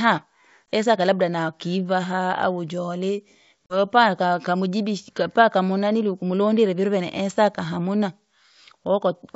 esaka labda na kivaha, au joli, wee paka kamjish kapaka munanilii kumlondere vira vene osaka hamuna, woko